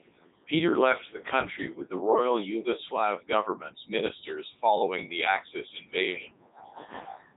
Peter left the country with the Royal Yugoslav Government's ministers following the Axis invasion.